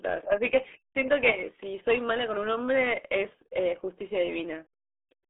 Así que siento que si soy mala con un hombre es eh, justicia divina.